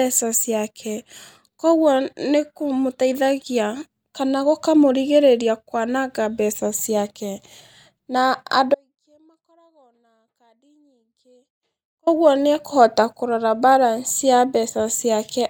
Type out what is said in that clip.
mbeca ciake koguo nikũmuteithagia kana gukamurigĩrĩria kwananga mbeca ciake na andũ koguo nĩekuhota kurora balance ya mbeca ciake